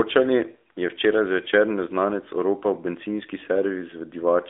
poročali, je včeraj zvečer neznanec oropal bencinski servis v Divači.